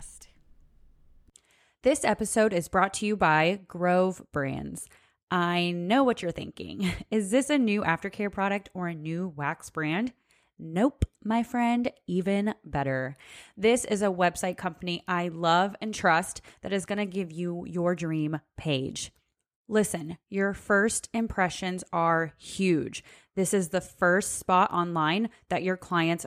This episode is brought to you by Grove Brands. I know what you're thinking. Is this a new aftercare product or a new wax brand? Nope, my friend, even better. This is a website company I love and trust that is going to give you your dream page. Listen, your first impressions are huge. This is the first spot online that your clients